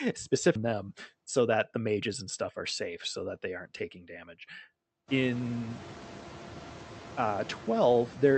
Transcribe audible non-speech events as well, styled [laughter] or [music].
[laughs] specifically them, so that the mages and stuff are safe, so that they aren't taking damage. In uh, 12 there